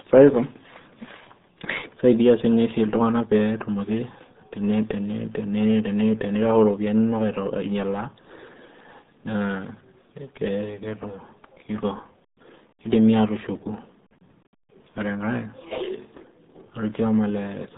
kisaidia oshi ltunganak tenireu ropiyani inonok ainyalaa na kidimi atushuku ore orkiomo le